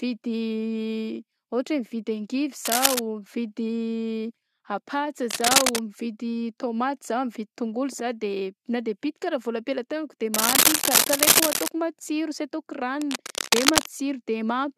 mividy; ôhatra hoe mividy angivy zaho, mividy patsa zaho, mividy tômaty zaho mividy tongolo zah de na de bitika aza ny vola ampelantagnako de mahampy karakaraiko ataoko matsiro sy ataoko ranony de matsiro de mahampy